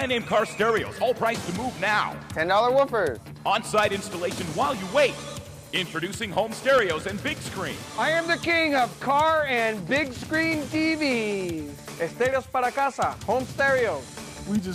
name car stereos. All priced to move now. $10 woofers. On site installation while you wait. Introducing home stereos and big screen. I am the king of car and big screen TVs. Estereos para casa, home stereos. We just